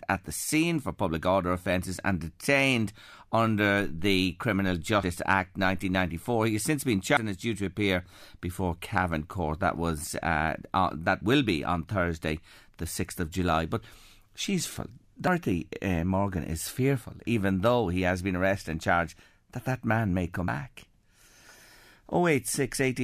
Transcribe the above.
at the scene for public order offences and detained under the Criminal Justice Act 1994. He has since been charged and is due to appear before Cavan Court. That was uh, that will be on Thursday, the 6th of July. But she's fearful. Dorothy uh, Morgan is fearful, even though he has been arrested and charged, that that man may come back. 086